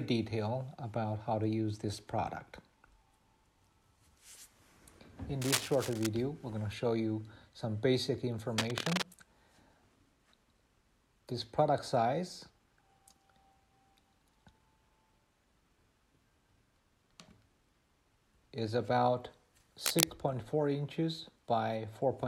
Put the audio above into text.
detail about how to use this product. In this short video, we're going to show you some basic information. This product size, is about 6.4 inches by